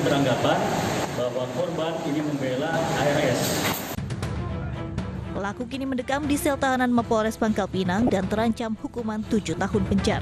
beranggapan bahwa korban ini membela ARS Pelaku kini mendekam di sel tahanan Mapolres Pangkal Pinang dan terancam hukuman tujuh tahun penjara.